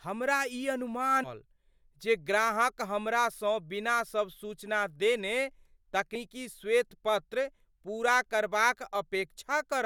हमरा ई अनुमान छल जे ग्राहक हमरासँ बिना सब सूचना देने तकनीकी श्वेत पत्र पूरा करबाक अपेक्षा